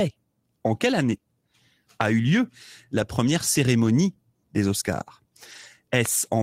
en quelle année a eu lieu la première cérémonie des Oscars S en